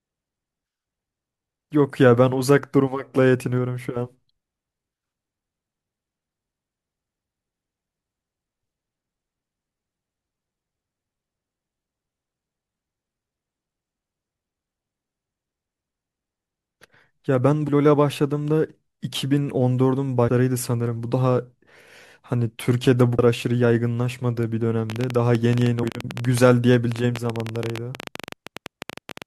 yok ya ben uzak durmakla yetiniyorum şu an. Ya ben LoL'a başladığımda 2014'ün başlarıydı sanırım. Bu daha hani Türkiye'de bu aşırı yaygınlaşmadığı bir dönemde daha yeni yeni oyunun güzel diyebileceğim zamanlarıydı.